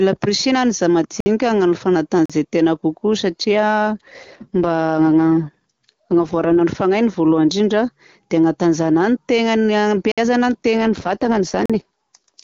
Mila amporisihina ny za madinika hagnano fanatanjahan-tena kokoa satria mba hagnavoarana ny fagnahiny voalohany ndrindra de hanatanjahana ny teneny hanabeazana ny tenany ny vatanany zany e. Zay!